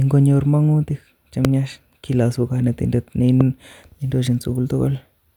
Ingonyor mongutiik chemyach kilosu konetindet neindochin sugul tugul